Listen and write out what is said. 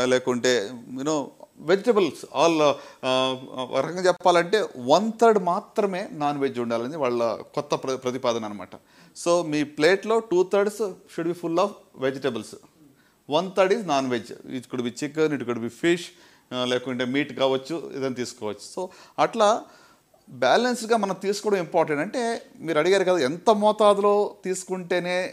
లేకుంటే you know vegetables all రకంగా చెప్పాలంటే వన్ థర్డ్ మాత్రమే నాన్ వెజ్ ఉండాలని వాళ్ళ కొత్త ప్ర ప్రతిపాదన అనమాట సో మీ ప్లేట్లో two thirds should be full of vegetables one third is non veg it could be chicken it could be fish లేకుంటే మీట్ కావచ్చు ఇదని తీసుకోవచ్చు సో అట్లా బ్యాలెన్స్గా మనం తీసుకోవడం ఇంపార్టెంట్ అంటే మీరు అడిగారు కదా ఎంత మోతాదులో తీసుకుంటేనే